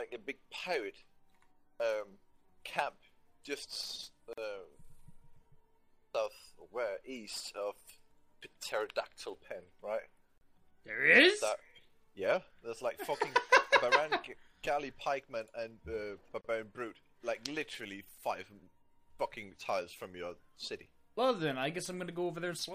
like a big pirate um, camp just uh, southwest of pterodactyl pen, right? There is? That, yeah, there's like fucking Baran Galley Pikeman and uh, Barbarian Brute, like literally five fucking tiles from your city. Well then, I guess I'm gonna go over there and slaughter